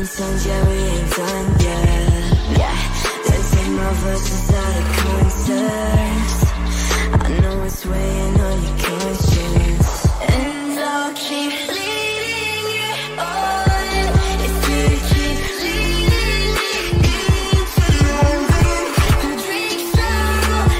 in tongues, yeah